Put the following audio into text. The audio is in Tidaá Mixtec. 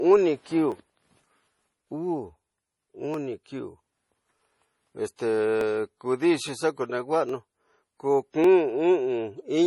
uni kiú, kudixi xa ku ne wainu ko ki’in vu,